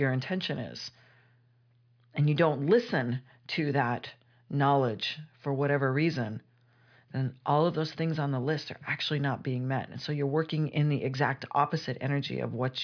your intention is. And you don't listen to that knowledge for whatever reason, then all of those things on the list are actually not being met. And so you're working in the exact opposite energy of what